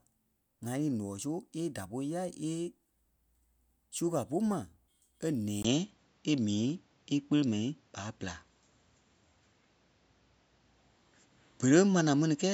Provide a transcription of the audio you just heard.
ŋa lii ǹɔɔ su e da pú yâi è sugar pú ma e nɛ̃ɛ e mii íkpele mɛi ɓa pela. Bere manaa mɛni kɛɛ